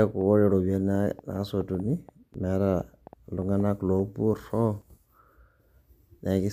keeku ore iropiyiani naasotuni meeta iltung'anak oopurroo neeku